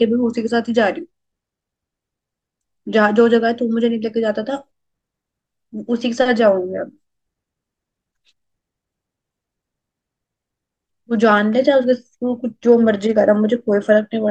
के भी उसी के साथ ही जा रही हूँ जहाँ जो जगह तू मुझे नहीं लेके जाता था उसी के साथ जाऊंगी अब वो जान ले चाहे उसके तू कुछ जो मर्जी करा मुझे कोई फर्क नहीं